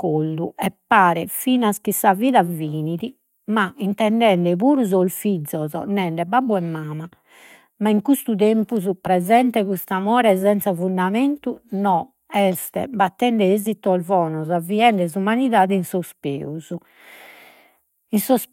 cuncordu 'e pare finas chi sa vida finit ma intendende puru sos fizos, nende babbu e mama, ma in custu tempus presente custu amore senza fundamentu est battende esitos bonos, avviende s'umanidade in sos peus, in sos